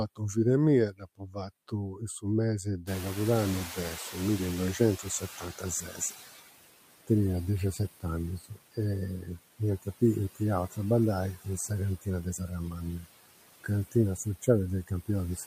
fatu in vida mia dd'apu fatu in su mesi de cabudanni de su millinoixentussetantases. Tenia dexiaset'annus e m'iant m'iant pigau a traballai in sa cantina de Serramanna, cantina sociale del Campidano di